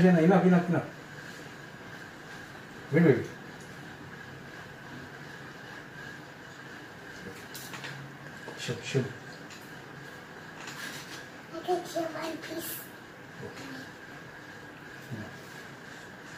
Jenna. Enough, enough, enough. Wait, wait, Shoot, shoot. I can kill one piece. Okay. Yeah.